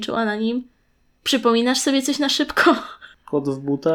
skończyła na nim. Przypominasz sobie coś na szybko? Kod w butach?